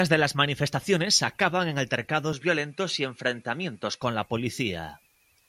de las manifestaciones acaban en altercados violentos y enfrentamientos con la policía.